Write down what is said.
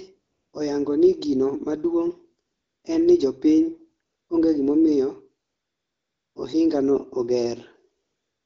oyango ni gino maduong' en ni jopiny ong'e gimomiyo ohinga no oger